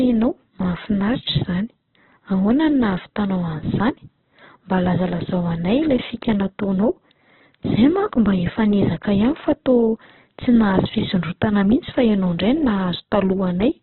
ianao, mahafinaritra izany! Ahoana no nahavitanao an’izany? Mba lazalazao anay ilay fika nataonao, izahay manko mba efa niezaka ihany fa toa tsy nahazo fisondrotana mihitsy fa ianao indray no nahazo talohanay."